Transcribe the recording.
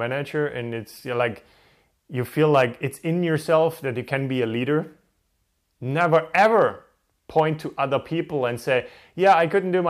manager, and it's like you feel like it's in yourself that you can be a leader, never ever point to other people and say, Yeah, I couldn't do